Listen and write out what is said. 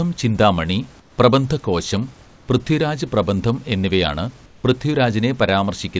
ചിന്താമണി, പ്രബന്ധകോശം, പൃഥ്വിരാജ് പ്രബന്ധം എന്നിവയാണ് പൃഥ്വിരാജിനെ പരാമർശിക്കുന്ന